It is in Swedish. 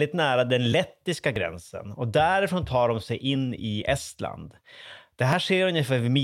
nära den lettiska gränsen och därifrån tar de sig in i Estland. Det här sker ungefär vid